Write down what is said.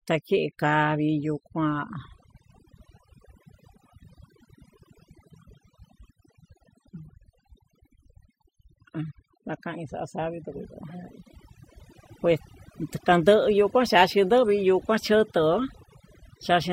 takekavi yuu kuan, an xakain xaxavi tu viko pues xandoyo tu kaxhi yuu kua chotó xhachindo